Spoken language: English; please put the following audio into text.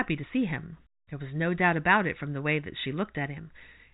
happy to see him. There was no doubt about it from the way that she looked at him,